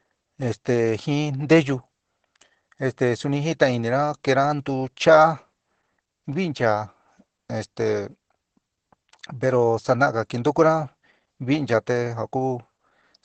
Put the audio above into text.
este jin nteyu este suni jitain inina keéna ntucha vincha este pero sana'aga kintúkuna vincha te ja ku